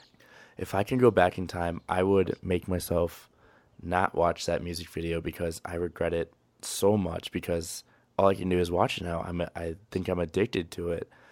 If I can go back in time, I would make myself not watch that music video because I regret it so much because all I can do is watch it now. I'm I think I'm addicted to it.